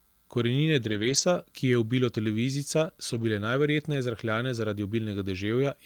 Korenine drevesa, ki je ubilo televizijca, so bile najverjetneje zrahljane zaradi obilnega deževja,